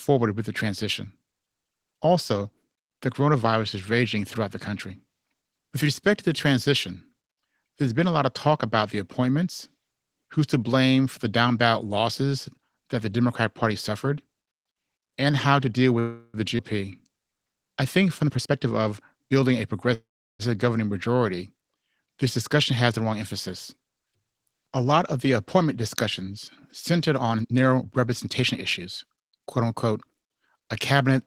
forward with the transition. Also, the coronavirus is raging throughout the country. With respect to the transition, there's been a lot of talk about the appointments, who's to blame for the down ballot losses that the Democratic Party suffered, and how to deal with the GOP. I think from the perspective of building a progressive governing majority, this discussion has the wrong emphasis. A lot of the appointment discussions centered on narrow representation issues, quote unquote, a cabinet